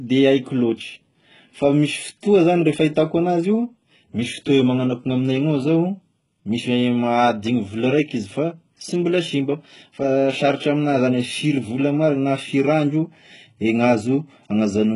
de haiko loatra, fa misy fotoa zany re fahitako anazy io, misy fotoa magnano akoa gn'aminay iny moa zao, misy mahadigny vola raiky izy fa sy mbola simba fa sarotry aminahy zany hoe firy vola mary na firy andro e gn'azo anazanone